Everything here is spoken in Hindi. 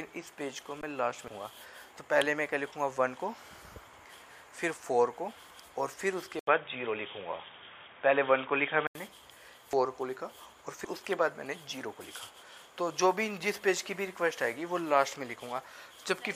इस पेज को मैं लास्ट में लिखूँगा तो पहले मैं क्या लिखूँगा वन को फिर फोर को और फिर उसके बाद जीरो लिखूँगा पहले वन को लिखा मैंने फोर को लिखा और फिर उसके बाद मैंने जीरो को लिखा तो जो भी जिस पेज की भी रिक्वेस्ट आएगी वो लास्ट में लिखूँगा जबकि